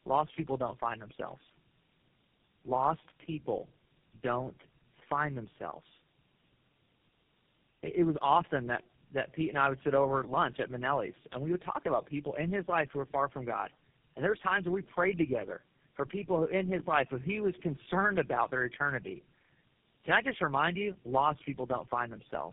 lost people don't find themselves. Lost people don't find themselves. It, it was often that that Pete and I would sit over lunch at Manelli's, and we would talk about people in his life who were far from God. And there was times where we prayed together for people in his life who he was concerned about their eternity. Can I just remind you, lost people don't find themselves.